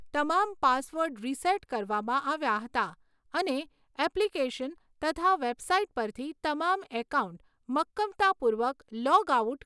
તમામ password reset કરવામાં આવ્યા હતા, અને એપ્લીકેશન તથા વેબસાઇટ પરથી તમામ એકાઉન્ટ મક્કમતાપૂર્વક લોગ આઉટ